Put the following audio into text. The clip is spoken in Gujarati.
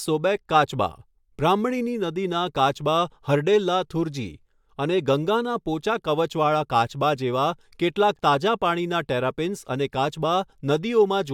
સૉબેક કાચબા, બ્રાહ્મણીની નદીના કાચબા હરડેલ્લા થુરજી, અને ગંગાના પોચા કવચવાળા કાચબા જેવા કેટલાક તાજા પાણીના ટેરાપીન્સ અને કાચબા નદીઓમાં